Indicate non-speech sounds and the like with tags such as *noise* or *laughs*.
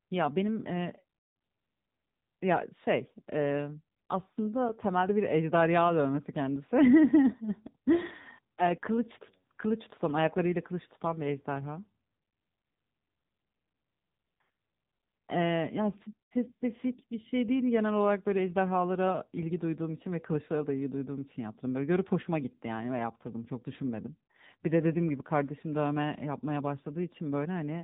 Ya benim e, ya şey e, aslında temelde bir ejderha dövmesi kendisi. *laughs* E, kılıç tut- kılıç tutan ayaklarıyla kılıç tutan bir ejderha. Ee, yani spesifik bir şey değil genel olarak böyle ejderhalara ilgi duyduğum için ve kılıçlara da ilgi duyduğum için yaptım. Böyle görüp hoşuma gitti yani ve yaptırdım çok düşünmedim. Bir de dediğim gibi kardeşim dövme yapmaya başladığı için böyle hani